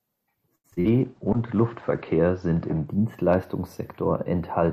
See- und Luftverkehr sind im Dienstleistungssektor enthalten.